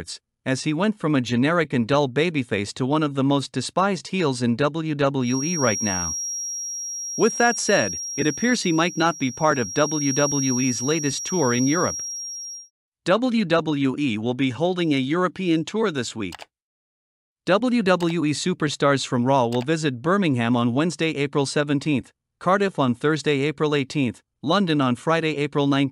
as he went from a generic and dull babyface to one of the most despised heels in WWE right now. With that said, it appears he might not be part of WWE's latest tour in Europe. WWE will be holding a European tour this week. WWE superstars from Raw will visit Birmingham on Wednesday, April 17th, Cardiff on Thursday, April 18th, London on Friday, April